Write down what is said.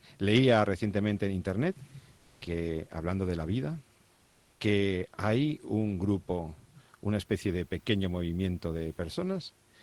Leía recientemente en Internet que, hablando de la vida, que hay un grupo, una especie de pequeño movimiento de personas